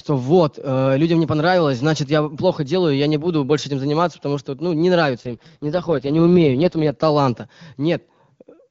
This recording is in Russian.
что вот, э, людям не понравилось, значит, я плохо делаю, я не буду больше этим заниматься, потому что, ну, не нравится им, не заходит, я не умею, нет у меня таланта. Нет,